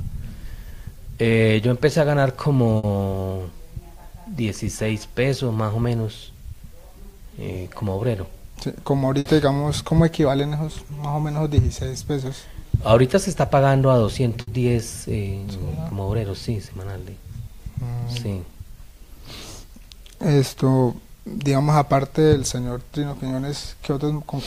Eh, yo empecé a ganar como 16 pesos más o menos eh, como obrero. como ahorita, digamos, como equivalen esos más o menos 16 pesos? Ahorita se está pagando a 210 eh, como obrero, sí, semanal. Mm. Sí. Esto, digamos, aparte del señor Trino Quiñones, ¿qué otros, ¿con